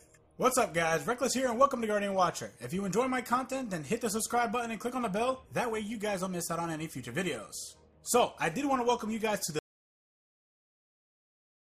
What's up guys, Reckless here and welcome to Guardian Watcher. If you enjoy my content, then hit the subscribe button and click on the bell, that way you guys don't miss out on any future videos. So, I did want to welcome you guys to the for